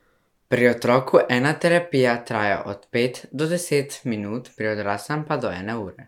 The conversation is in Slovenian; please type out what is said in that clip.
Pri otroku ena terapija traja od pet do deset minut, pri odraslem pa do ene ure.